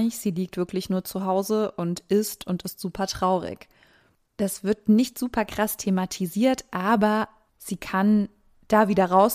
nicht. Sie liegt wirklich nur zu Hause und isst und ist super traurig. Das wird nicht super krass thematisiert, aber sie kann da wieder